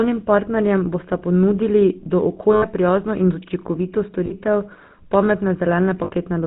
poslovnim partnerjem bosta ponudili do okolja prijazno in učinkovito storitev pametne zelene paketne